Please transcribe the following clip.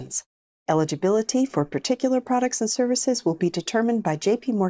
Eligibility for particular products and services will be determined by JPMorgan